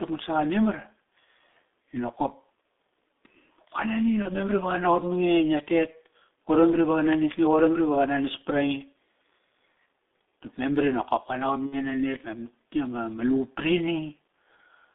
takmat saqa memar di nokop ka nani memar iva qa naqot mange i ngia tet. Qoir i qana nes nge, qoir memar i qana nas prange. Dap memar i nokop kanaqot nanet nop ngitk kri ama, ma lup prini,